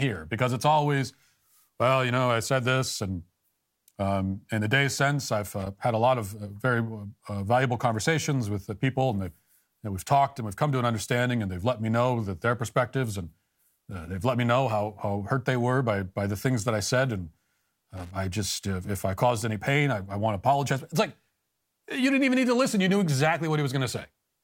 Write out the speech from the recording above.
hear because it's always, well, you know, I said this, and um, in the days since, I've uh, had a lot of uh, very uh, uh, valuable conversations with the people, and you know, we've talked and we've come to an understanding, and they've let me know that their perspectives, and uh, they've let me know how, how hurt they were by, by the things that I said. And I just, if I caused any pain, I, I want to apologize. It's like, you didn't even need to listen, you knew exactly what he was going to say.